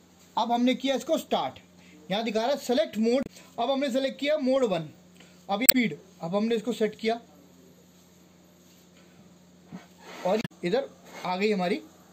अब हमने किया इसको स्टार्ट यहाँ दिखा रहा है सेलेक्ट मोड अब हमने सेलेक्ट किया मोड वन अब ये स्पीड अब हमने इसको सेट किया और इधर आ गई हमारी